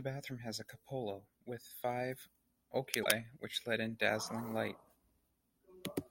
bathroom has a cupola with five oculi which let in dazzling light.